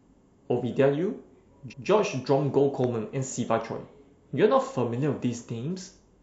Ovidia Yu George Dromgold Coleman and Siva Choy YOU Are not familiar with These Names